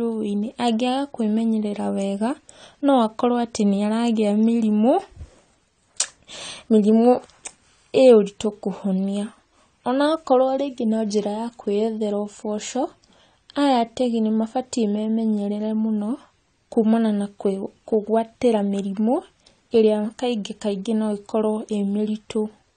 rũĩ-inĩ angĩaga kũĩmenyerera wega no akorwo atĩ nĩaragĩa mĩrimũ, mĩrimũ ĩ ũritũ kũhonia onakorwo rĩngĩ no njĩra ya kwĩyethera ũboco aya ategi nĩmabatiĩ memenyerere mũno kumana na kwĩgwatĩra mĩrimũ ĩrĩa kaingĩ kaingĩ no ĩkorwo ĩrĩ mĩritũ